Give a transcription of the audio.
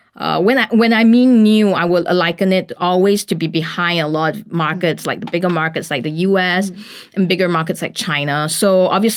Uh, when I when I mean new, I will liken it always to be behind a lot of markets, like the bigger markets like the U.S. Mm-hmm. and bigger markets like China. So